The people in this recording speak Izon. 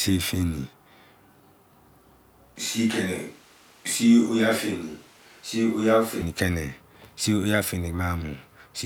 ise feni, sii oyi a feni, sii oyi a feni kein, sii oyi a feni maaru, sii